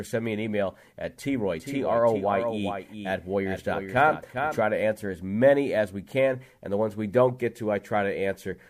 or send me an email at troye, T R O Y E, at warriors.com. We try to answer as many as we can, and the ones we don't get to, I try to answer